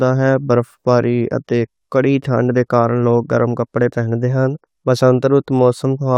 کڑک